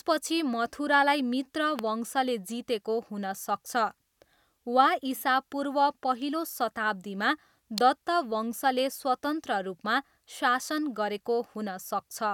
त्यसपछि मथुरालाई मित्र वंशले जितेको हुन सक्छ, वा इसापूर्व पहिलो शताब्दीमा दत्त वंशले स्वतन्त्र रूपमा शासन गरेको हुन सक्छ।